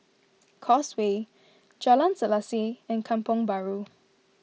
Causeway Jalan Selaseh and Kampong Bahru